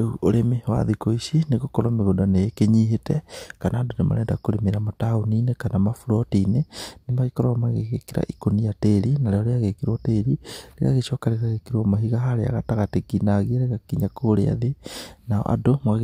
Rĩu ũrĩmi wa thikũ ici nĩ gũkorwo mĩgũnda nĩ ĩkĩnyĩhĩte, kana andũ nĩ marenda kũrĩmĩra mataũninĩ kana maburotinĩ nĩ magĩkoragwo magĩgĩkĩra ikũnia tĩĩri. Narĩo rĩagĩkĩrwo tĩĩri, rĩgagĩcoka rĩgekĩrwo mahiga harĩa gatagatĩ kinya maĩ magakinya kũrĩa thĩ nao andũ